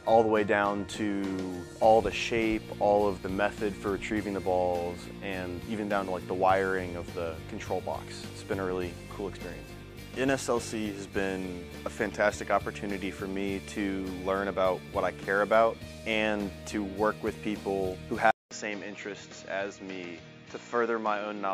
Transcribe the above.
all the way down to all the shape, all of the method for retrieving the balls, and even down to like the wiring of the control box. It's been a really cool experience. NSLC has been a fantastic opportunity for me to learn about what I care about and to work with people who have the same interests as me to further my own